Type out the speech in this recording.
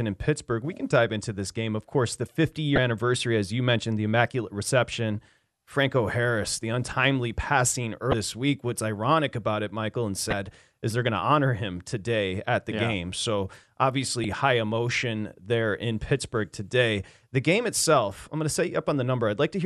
in Pittsburgh. We can dive into this game. Of course, the 50 year anniversary, as you mentioned, the immaculate reception, Franco Harris, the untimely passing this week. What's ironic about it, Michael, and sad, is they're going to honor him today at the yeah. game. So, obviously, be high emotion there in Pittsburgh today. The game itself, I'm going to set you up on the number. I'd like to